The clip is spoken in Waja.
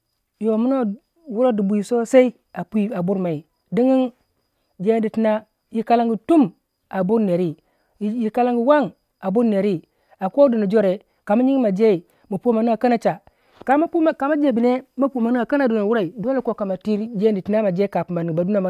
jeni de yini tum- tum abur neri yi kalangu wan abur neri ako dono jore kama jyigi ma jyei ma nigya kanacha kama pui kama jebu ne ma pyui ma nigya kanadono wurai dolle koka ma ti jeni tina ma je ma kapin nan ba dumina ma